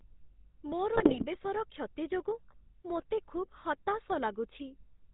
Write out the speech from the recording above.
ମୋର ନିବେଶର କ୍ଷତି ଯୋଗୁଁ ମୋତେ ଖୁବ୍ ହତାଶ ଲାଗୁଛି।